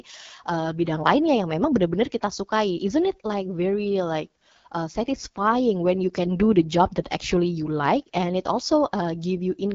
uh, bidang lainnya yang memang benar-benar kita sukai. Isn't it like very like uh, satisfying when you can do the job that actually you like and it also uh, give you